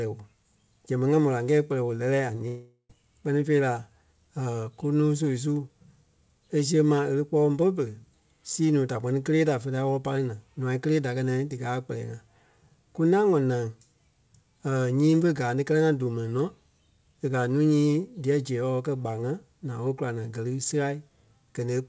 woo. Zɛŋ ɓé ŋa mó la ŋ́gɛɛ kpɛlɛɛ woo lɛ́lɛɛ a ńîa kpɛ́ni fêi la kúnuu su sui e siɣe máŋ e lí kpɔ́ bôlu pere sii núu da kpɛni kélee da fé da pai wɔ́lɔ pai ní naa. Ǹûai kelee da kɛ́ naa díkaa a kpɛlɛɛ ŋai. Kúnâŋ wɔ nâŋ nyii fé gáa ni kɛlɛ ŋa duŋ mɛni nɔ e kɛ̀ a núu nyii díyɛ gí zéɛɛ ɓe wɔlɔ kɛ́ gbarnga naa ɓé e kula naa gɛ́ lí siɣai. Gɛ ni e